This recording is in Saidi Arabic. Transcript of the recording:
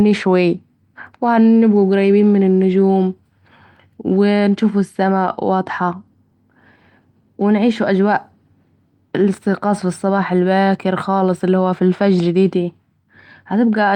هنشوي وهنبقوا قريبين من النجوم و هنشوف السماء و اضحه و نعيشوا أجواء الاستيقاظ في الصباح الباكر خالص الي هو في الفجر ديتي ، هتبقي